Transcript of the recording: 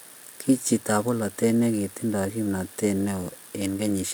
kii chitab bolatet netingdoi kimnatet neoo eng' kenyisiek